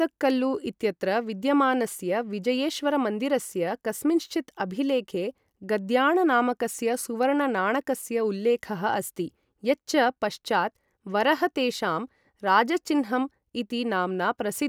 पट्टदकल्लु इत्यत्र विद्यमानस्य विजयेश्वरमन्दिरस्य कस्मिँश्चित् अभिलेखे गद्याण नामकस्य सुवर्णनाणकस्य उल्लेखः अस्ति, यच्च पश्चात् वरह तेषां राजचिह्नम् इति नाम्ना